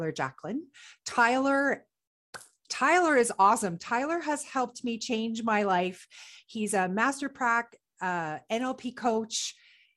Jacqueline. Tyler Tyler is awesome. Tyler has helped me change my life. He's a master prac uh, NLP coach.